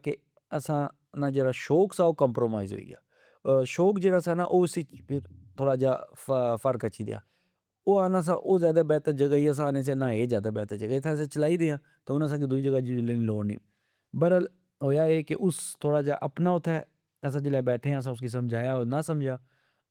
کہ اسا نا جیڑا شوق سا او کمپرومائز ہوئی گیا۔ شوق جیڑا سا نا اس وچ تھوڑا جا فرق اچھی ریا، او آنا سا او ذئدا بیتر جگہ ای اسا آنے سیا نا اے ذئدہ بیتر جگہ ای ۔اتھے اسا چلائی رے آ ہن اسا دؤئی جگہ جلنے نی لوڑ نی ۔برل ہویا اے اسا اپنا اتھہ جلہ بیٹھے آ اسی سمجا یا او نا سمجیا ۔اس